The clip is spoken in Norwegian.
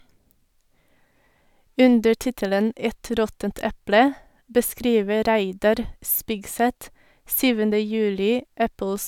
Under tittelen «Et råttent eple» beskriver Reidar Spigseth 7. juli Apples